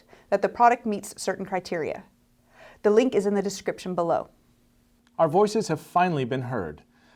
that the product meets certain criteria. The link is in the description below. Our voices have finally been heard.